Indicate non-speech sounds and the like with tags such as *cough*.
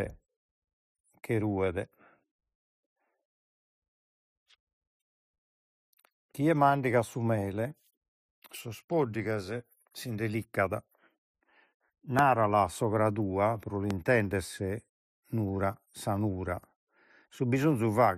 che ruet *hesitation* chie mandigat su mele sos poddighes sinde liccat, naralu a sogra tua pro l'intendere *hesitation* nura sa nura, su bisonzu faghet